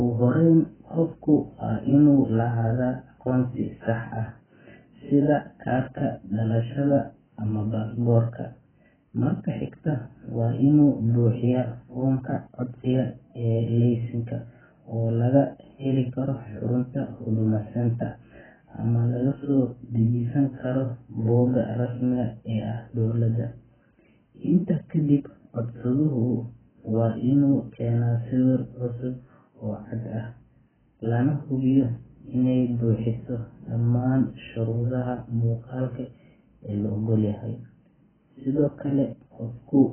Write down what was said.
Marka hore, qofka waa inuu lahaadaa aqoonsi sax ah, sida kaarka dhalashada ama baasaboorka. Marka xigta, waa inuu buuxiyaa foomka codsiga ee laysanka oo laga heli karo xarunta Huduma Centre ama laga soo dejisan karo bogga rasmiga ah ee dowladda. Intaa kadib, codsaduhu waa inuu keenaa sawir cusub oo cad ah, lana hubiyo iney buuxiso dhammaan shuruudaha muuqaalka ee la oggol yahay. Sidoo kale, qofka